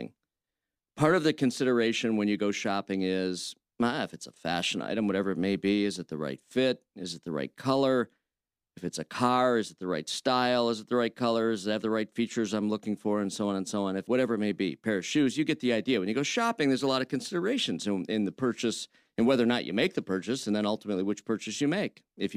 part of the consideration when you go shopping is ah, if it's a fashion item, whatever it may be, is it the right fit? Is it the right color? if it's a car, is it the right style? Is it the right colors? Does it have the right features I'm looking for? And so on and so on. If whatever it may be, pair of shoes, you get the idea. When you go shopping, there's a lot of considerations in, in the purchase and whether or not you make the purchase, and then ultimately which purchase you make, if